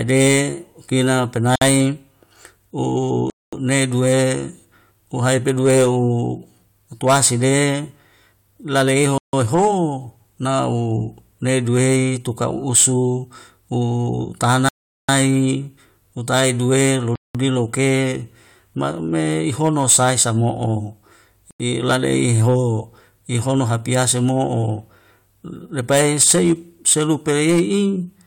na'ede kina penai u nedu we uhai peduwe'u utuwase de lale'i i'ihoho nau neduwei tuka usu u tahanai utai duwe lodi loke ma me ihono sai sa mo'o i lale i'hoho i hono hapiase mo'o lepai seyup selu peyeyei i